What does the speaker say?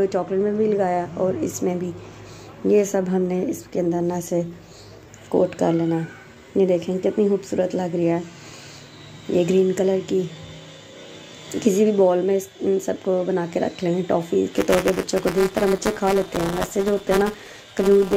और चॉकलेट में भी लगाया और इसमें भी ये सब हमने इसके अंदर ना से कोट कर लेना है ये देखें कितनी खूबसूरत लग रही है ये ग्रीन कलर की किसी भी बॉल में इन सबको बना के रख लेंगे टॉफ़ी के तौर पे बच्चों को दी इस तरह बच्चे खा लेते हैं वैसे जो होते हैं ना खजूर